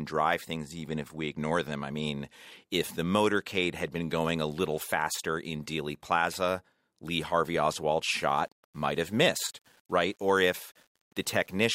drive things even if we ignore them. I mean, if the motorcade had been going a little faster in Dealey Plaza, Lee Harvey Oswald's shot might have missed, right? Or if the technician